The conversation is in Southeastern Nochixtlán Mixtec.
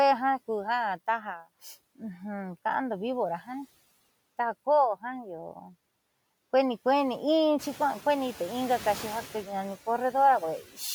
kuee ja kuja taja ka'ando vivora jani taja ko'o jiaa io kueeni kueeni inxi kua'a kueeni te ingaxi ja nani corredora pues